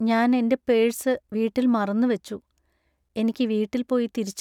ഞാൻ എന്‍റെ പേഴ്സ് വീട്ടിൽ മറന്നു വച്ചു. എനിക്ക് വീട്ടിൽ പോയി